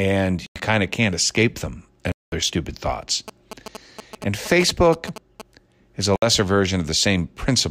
and kind of can't escape them and their stupid thoughts. And Facebook is a lesser version of the same principle